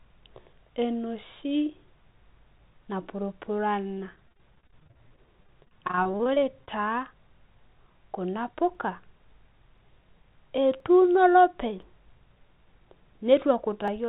enoshi napurupurana aa ore taa kuna puka etuuno olopeny nitu ekutaki